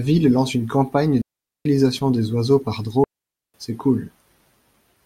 ville lance une campagne stérilisation des oiseaux par drone, c'est cool.